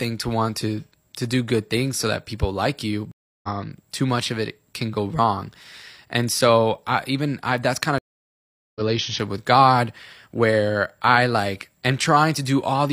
thing to want to to do good things so that people like you, um, too much of it can go wrong. And so I even I that's kind of relationship with God where I like am trying to do all